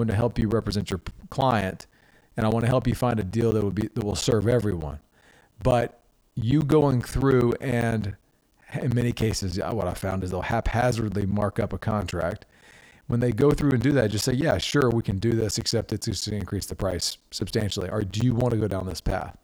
to help you represent your client and I want to help you find a deal that will be that will serve everyone. But you going through and in many cases what I found is they'll haphazardly mark up a contract. When they go through and do that, just say, "Yeah, sure, we can do this, except it's just to increase the price substantially." Or do you want to go down this path?